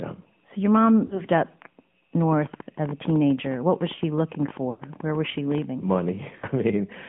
know. So your mom moved up north as a teenager? What was she looking for? Where was she leaving? Money. I mean,